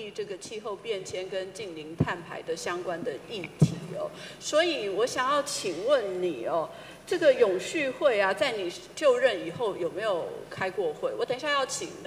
这个气候变迁跟近零碳排的相关的议题哦，所以我想要请问你哦，这个永续会啊，在你就任以后有没有开过会？我等一下要请